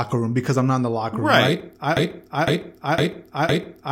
locker room because I'm not in the locker room, right? right? I,